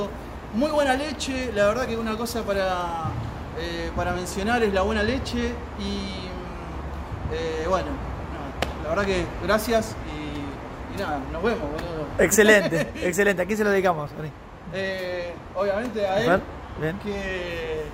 muy buena leche. La verdad que una cosa para, eh, para mencionar es la buena leche. Y mm, eh, bueno, la verdad que gracias y, nada, nos vemos, Excelente, excelente. Aquí se lo dedicamos, eh, obviamente a él, Bien. que,